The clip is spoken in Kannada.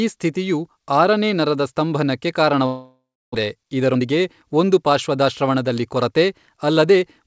ಸ್ಥಿತಿಯು ಆರನೇ ನರದ ಸ್ತಂಭನಕ್ಕೆ ಕಾರಣವಾಗುತ್ತದೆ, ಇದರೊಂದಿಗೆ ಒಂದು ಪಾಶ್ವದ ಶ್ರವಣದಲ್ಲಿ ಕೊರತೆ, ಅಲ್ಲದೇ